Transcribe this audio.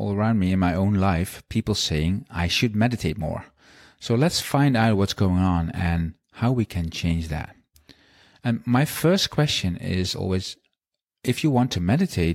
all around me in my own life people saying, I should meditate more. So let's find out what's going on and how we can change that. And my first question is always if you want to meditate,